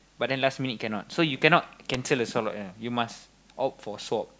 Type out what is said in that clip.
but then last minute cannot so you cannot cancel the slot ya you must opt for swap